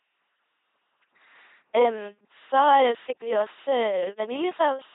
Så fikk vi også vaniljesaus.